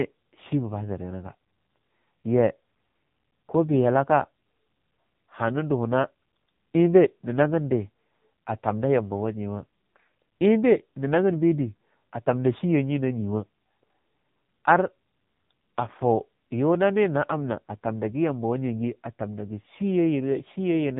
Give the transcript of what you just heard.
shiba ba zeree na gah. Ye kobe yalakal hanah dunah eebe na naginde atamdah yambowa nye wah? Eingbe ne naginbide a tamdah shiyanyenah nyi wah? Ar a fuh yunane na amna a tamdagah yambowa nyigi a tamdagah shiya yera shiya yina